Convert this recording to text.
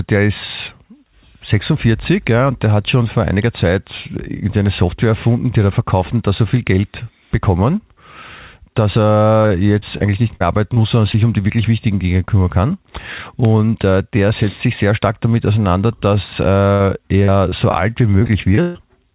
der ist 46, ja, und der hat schon vor einiger Zeit irgendeine Software erfunden, die er verkauft und da so viel Geld bekommen, dass er jetzt eigentlich nicht mehr arbeiten muss, sondern sich um die wirklich wichtigen Dinge kümmern kann. Und äh, der setzt sich sehr stark damit auseinander, dass äh, er so alt wie möglich wird